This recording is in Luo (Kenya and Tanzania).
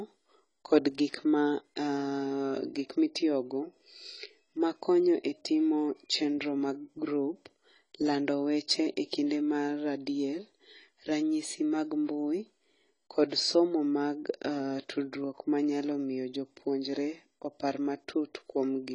kod gik ma gik mitiyogo makonyo etimo chenro mag, grup lando weche ekinde mar adier, ranyisi mag mbui kod somo mag tudruok manyalo miyo jopuonjre opar matut kuom